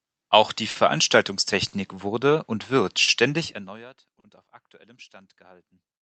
Auch die Veranstaltungstechnik wurde und wird ständig erneuert und auf aktuellem Stand gehalten.